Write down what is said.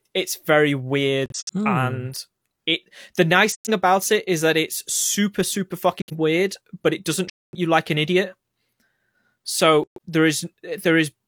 it's very weird mm. and it the nice thing about it is that it's super super fucking weird but it doesn't treat you like an idiot so there is there is